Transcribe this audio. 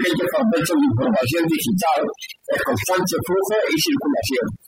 pequeños fragmentos de información digital en constante flujo y circulación.